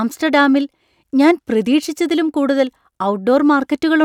ആംസ്റ്റർഡാമിൽ ഞാൻ പ്രതീക്ഷിച്ചതിലും കൂടുതൽ ഔട്ട്ഡോർ മാർക്കറ്റുകൾ